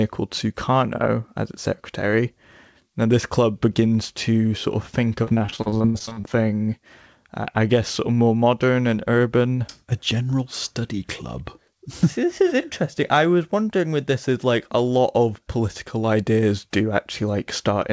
called Sukarno as its secretary. Now, this club begins to sort of think of nationalism as something, uh, I guess, sort of more modern and urban. A general study club. this is interesting. I was wondering with this is like a lot of political ideas do actually like start